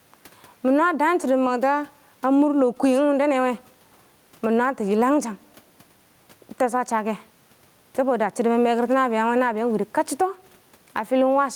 a mʊr lɔ kʊyɛngɪ wʊnɪ wɛ, mɪ nwatɔ yɪlangshang ɪng tɛshɔ a sha kɛ, saboda shɪdɔ mɪ mɛkɪrtɔ nabɪyang, nabɪyang dɪ kadchʊ tɔ a fɪlɪn wash